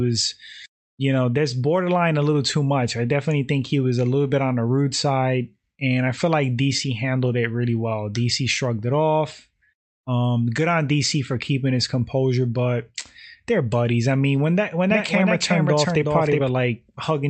was you know, that's borderline a little too much. I definitely think he was a little bit on the rude side. And I feel like DC handled it really well. DC shrugged it off. Um, good on DC for keeping his composure, but they're buddies. I mean, when that when that camera turned off, they probably were like hugging